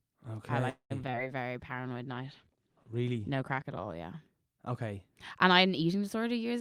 Okay. I like very very paranoid night. Really? No crack at all. Yeah. Okay. And I had an eating disorder years